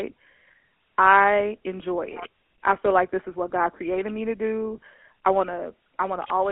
I enjoy it. I feel like this is what God created me to do. I want to I want to always